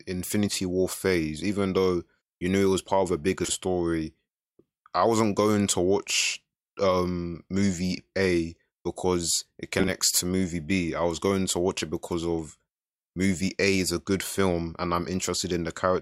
Infinity War phase, even though you knew it was part of a bigger story, I wasn't going to watch um movie A because it connects to movie B. I was going to watch it because of movie A is a good film and I'm interested in the